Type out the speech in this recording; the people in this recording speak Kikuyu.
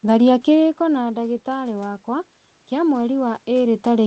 tharia kĩrĩko na ndagĩtarĩ wakwa kĩa mweri wa ĩrĩ tarĩki